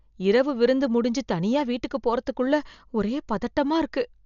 இரவு விருந்து முடிஞ்சு தனியா வீட்டுக்கு போறதுக்குள்ள ஒரே பதட்டமா இருக்கு